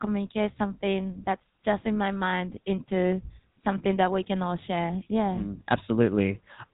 communicate something that's just in my mind into something that we can all share. Yeah. Mm, absolutely.